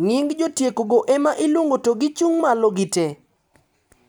Nying jotieko go ema iluongo to gichung` malo gitee.